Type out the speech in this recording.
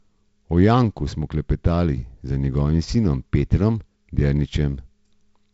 O Janku smo klepetali z njegovim sinom Petrom Derničem.